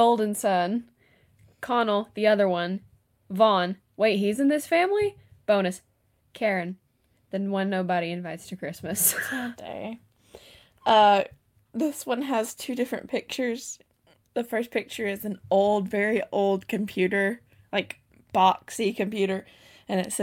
Golden Sun, Connall, the other one, Vaughan, Wait, he's in this family? Bonus. Karen. Then one nobody invites to Christmas. Oh, Day. Uh, this one has two different pictures. The first picture is an old, very old computer, like boxy computer, and it says